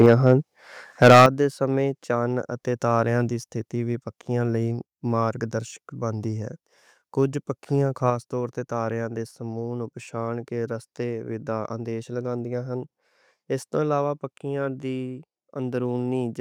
ہر وقت چاند اتے تاریاں دی ستِتی وی پکھیوں لئی مارگ درشک بن دی اے، کجھ پکھی خاص طور تے تاریاں دے سموئیں پچھان کے رستے دا اندیشہ لگان دے ہن۔ اس تو علاوہ پکھیوں دی اندرونی